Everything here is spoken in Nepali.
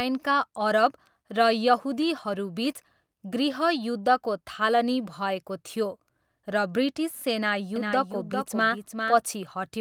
अरब र यहुदीहरूबिच गृहयुद्धको थालनी भएको थियो, र ब्रिटिस सेना युद्धको बिचमा पछि हट्यो।